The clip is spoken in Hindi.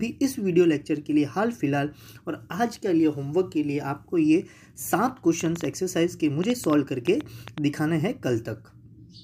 इस वीडियो लेक्चर के लिए हाल फिलहाल और आज के लिए होमवर्क के लिए आपको ये सात क्वेश्चन एक्सरसाइज के मुझे सॉल्व करके दिखाने हैं कल तक